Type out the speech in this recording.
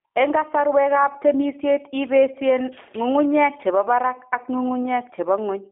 eng' kasarwekap temisiet ,ibesyen ng'ung'unyek che bo barak ak ng'ung'unyek che bo ng'weny